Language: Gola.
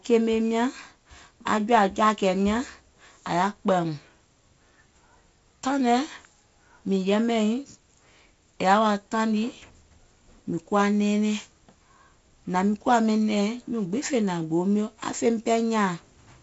keemeim nyàŋ, aŋ jɔ̀à jààkɛ̀ɛ̀im nyàŋ, àŋ yaà kpɛ̀ɛ̀ùŋ. Taìŋ nɛ mìŋ yɛmɛ̀iŋ, è yaà wa taìŋ nii mìŋ kuwa nɛɛnɛŋ, nààŋim kuwà ɓɛìŋ nɛ̀ŋ, nyùùŋ gbiŋ fè hnàŋ gboo mio, aŋ fèim pɛɛ nyààŋ,